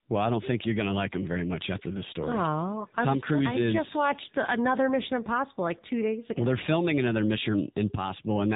Well, I don't think you're going to like him very much after this story. Oh, Tom was, Cruise I is. I just watched another Mission Impossible like two days ago. Well, they're filming another Mission Impossible, and